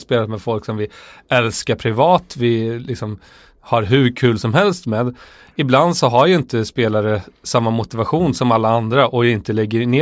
spelat med folk som vi älskar privat, vi liksom har hur kul som helst med, ibland så har ju inte spelare samma motivation som alla andra och inte lägger ner